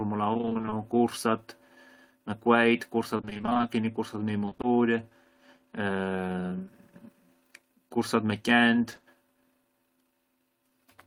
formula uno, kursat me kuejt, kursat me i makini, me i muturi, kursat me qent.